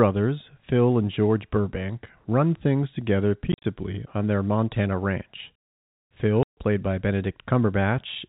brothers, Phil and George Burbank, run things together peaceably on their Montana ranch. Phil, played by Benedict Cumberbatch,